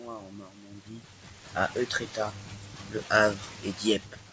en Normandie à Étretat, Le Havre et Dieppe.